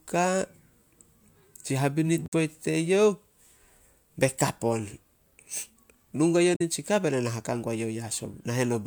suka, tsi habinit poit teyouh be kap on. Nu gue youh nitsi ka bena na haka gue youh nahen o